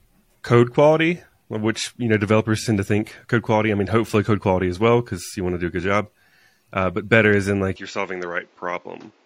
code quality, which you know developers tend to think code quality. I mean, hopefully code quality as well because you want to do a good job. Uh, but better is in like you're solving the right problem.